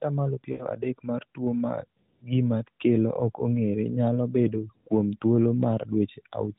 atamalo piero adek mar tuo ma gima kelo ok ong'ere nyalo bedo kuom thuolo mar dweche